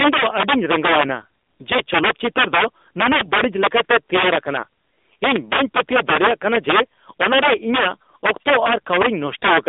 ᱤᱧ ᱫᱚ ᱟᱹᱰᱤᱧ ᱨᱟᱸᱜᱟᱣᱮᱱᱟ ᱡᱮ ᱪᱚᱞᱚᱛ ᱪᱤᱛᱟᱹᱨ ᱫᱚ ᱱᱩᱱᱟᱹᱜ ᱵᱟᱹᱲᱤᱡ ᱞᱮᱠᱟᱛᱮ ᱛᱮᱭᱟᱨ ᱟᱠᱟᱱᱟ ᱾ ᱤᱧ ᱵᱟᱹᱧ ᱯᱟᱹᱛᱭᱟᱹᱣ ᱫᱟᱲᱮᱭᱟᱜ ᱠᱟᱱᱟ ᱡᱮ ᱚᱱᱟᱨᱮ ᱤᱧᱟᱜ ᱚᱠᱛᱚ ᱟᱨ ᱠᱟᱹᱣᱰᱤᱧ ᱱᱚᱥᱴᱚ